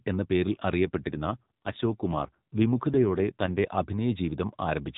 എന്ന പേരിൽ അറിയപ്പെട്ടിരുന്ന, അശോക് കുമാർ വിമുഖതയോടെ തൻറെ അഭിനയ ജീവിതം ആരംഭിച്ചു.